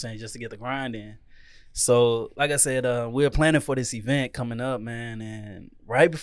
saying, just to get the grind in. So, like I said, uh, we were planning for this event coming up, man. And right